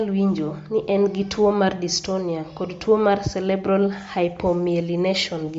winjo, ni en gi tuwo mar dystonia, kod tuo mar cerebral hypomyelination